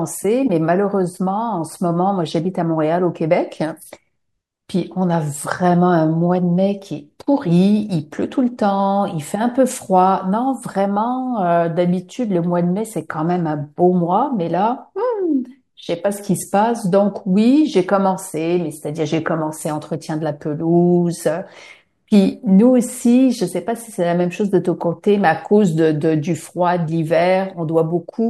commencé, mais malheureusement, en ce moment, moi j'habite à Montréal, au Québec. Puis on a vraiment un mois de mai qui est pourri, il pleut tout le temps, il fait un peu froid. Non, vraiment, euh, d'habitude, le mois de mai, c'est quand même un beau mois, mais là, je sais pas ce qui se passe. Donc oui, j'ai commencé, mais c'est-à-dire j'ai commencé entretien de la pelouse. Puis nous aussi, je sais pas si c'est la même chose de ton côté, mais à cause de, de- du froid, de l'hiver, on doit beaucoup